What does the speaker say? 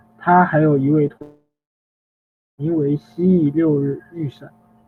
他还有一位同名为蜥蜴六日玉扇。